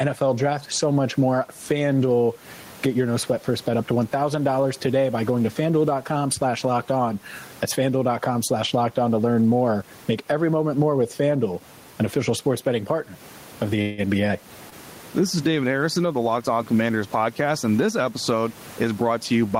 NFL draft, so much more. FanDuel, get your no sweat first bet up to $1,000 today by going to fanduel.com slash locked on. That's fanduel.com slash locked on to learn more. Make every moment more with FanDuel, an official sports betting partner of the NBA. This is David Harrison of the Locked On Commanders podcast, and this episode is brought to you